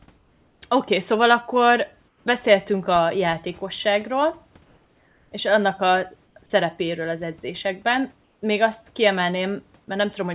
okay, szóval akkor beszéltünk a játékosságról, és annak a szerepéről az edzésekben. Még azt kiemelném, mert nem tudom, hogy